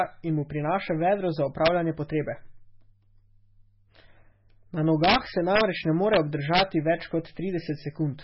in mu prinaša vedro za opravljanje potrebe, na nogah se namreč ne more obdržati več kot trideset sekund.